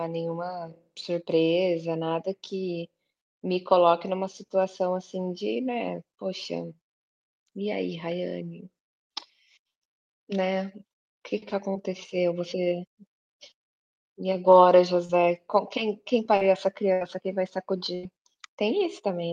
nenhuma surpresa, nada que me coloque numa situação assim de, né? Poxa, e aí, Rayane? Né, o que que aconteceu? Você e agora José, com quem quem paria essa criança, quem vai sacudir? Tem isso também,